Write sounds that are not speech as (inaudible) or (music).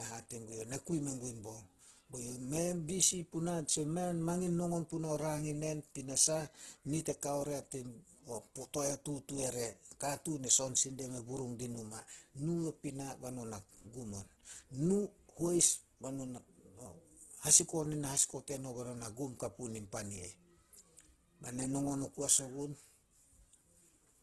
hate gue youh, "Ne kui mengun bong." Be youh, "Mei a bisi puna tse mei mangin nongon punao rang i nen tinasah, nit e kao ria (unintelligible) o toae o tutu re, katuun e son sin dia me burung din numa. Nu pina be no na gum on. Nu, hois be no na (hesitation) hasiko nona hasiko teno bai no na gum kapu nin pan i eh." Bai na nongon oku as ogun.